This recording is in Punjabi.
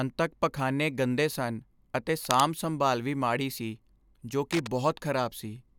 ਜਨਤਕ ਪਖਾਨੇ ਗੰਦੇ ਸਨ ਅਤੇ ਸਾਂਭ ਸੰਭਾਲ ਵੀ ਮਾੜੀ ਸੀ, ਜੋ ਕਿ ਬਹੁਤ ਖ਼ਰਾਬ ਸੀ